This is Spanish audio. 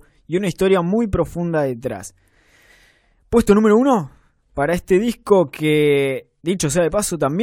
y una historia muy profunda detrás. Puesto número uno para este disco que, dicho sea de paso, también